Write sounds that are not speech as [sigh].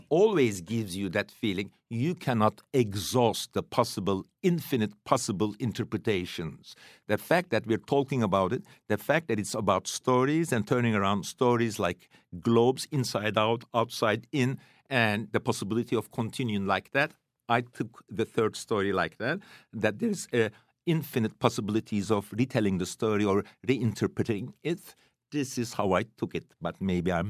[laughs] always gives you that feeling you cannot exhaust the possible, infinite possible interpretations. The fact that we're talking about it, the fact that it's about stories and turning around stories like globes inside out, outside in, and the possibility of continuing like that. I took the third story like that, that there's uh, infinite possibilities of retelling the story or reinterpreting it this is how I took it, but maybe I'm